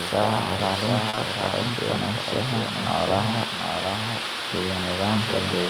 ka caawisaa ilaalinta kala duwanaanshaha noolaha iyo nidaamka